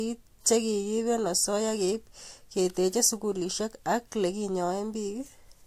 chekikiip eng osoya keip ketechesukulisiek ak lekinyae pik